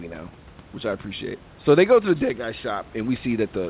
now, which I appreciate. So they go to the dead guy shop and we see that the